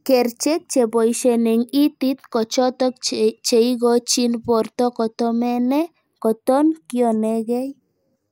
Kerchek cheboishen eng itit ko chotok cheikochin borto kotemenee koton kionegeii